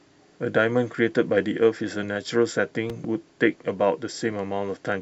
A diamond created by the earth is A natural setting would take about the same amount of time